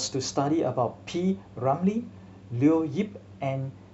to study about P Ramlee Leo Yip and